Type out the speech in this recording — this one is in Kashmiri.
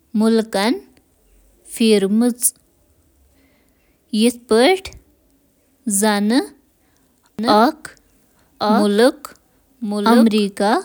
مُلکَن ہُنٛد دورٕ کوٚرمُت یِتھ کٔنۍ سعودی